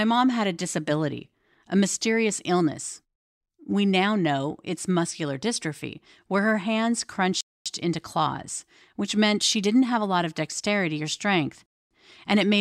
mom had a disability, a mysterious illness. We now know it's muscular dystrophy, where her hands crunched into claws, which meant she didn't have a lot of dexterity or strength, and it made